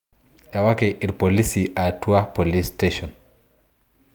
Ewaki irpolisi Arua police station.